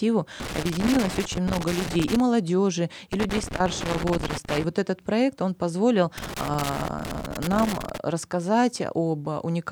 И объединилось очень много людей, и молодежи, и людей старшего возраста. И вот этот проект, он позволил э, нам рассказать об